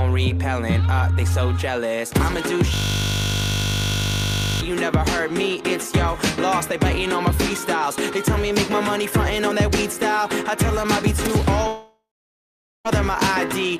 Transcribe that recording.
repellent, uh, they so jealous. I'ma do shit you never heard me, it's yo lost. They biting they tell me make my money frontin' on that weed style I tell them I be too old brother my ID